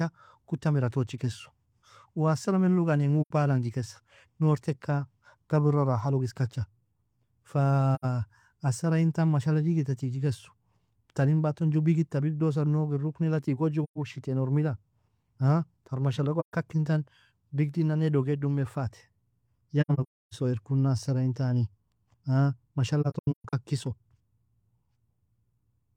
kuta mira tochikesso uu asara mellug anen gu balangichikessa nor teka gabura rahalog ikskacha fa asara intan mashala digita tigjikeso tarin baton ju bigita bigdosa nogin rukunila tigujikuga shiten ormila tar mashala log akakintan bigdinane doge dumefate yama gurriso irikuna asara intani mashala ton gon kakiso.